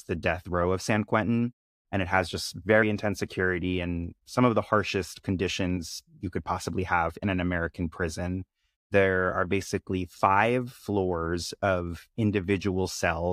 the death row of San Quentin and it has just very intense security and some of the harshest conditions you could possibly have in an American prison. There are basically five floors of individual cells